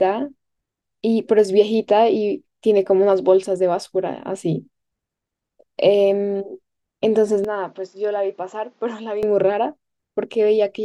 y, pero es viejita y tiene como unas bolsas de basura así. Em, entonces, nada, pues yo la vi pasar, pero la vi muy rara porque veía que